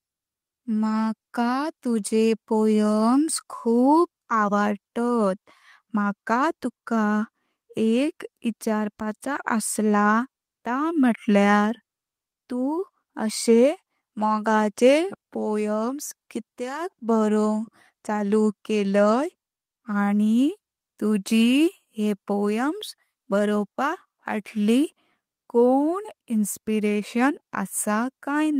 मका तुजे पोएम्स खूप आवडतात। मका तुका एक इच्छारपाच आासला त म्हुटल्यार तु अशे मोगाचे पोएम्स कित्याक बारोंक चालू केलेय आनि तुजी ह्ये पोएम्स बारोवपा फाटली कोण इन्स्पिरेशन आसा काय